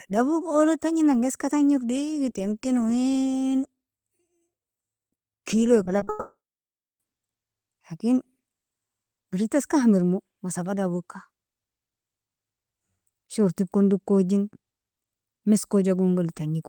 daweg oilog tajnang iska tajner digidita yamken uien kilo wakekalagon lakin mired iska hamirmo masafa daowika shorti kon dokojin miskojagongelo tajnikogka.